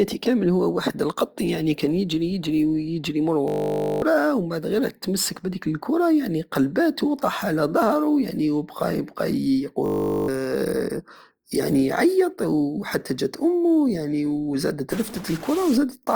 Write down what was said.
حياتي كامل هو وحد القط يعني كان يجري يجري ويجري مور واحد الكرى ومبعد غير رح يتمسك بهديك الكرى يعني قلباتو وطاح على ضهرو وبقى- وبقى يقول يعني يعيط وحتى جات امو ويعني وزادت رفدت الكرى وزادت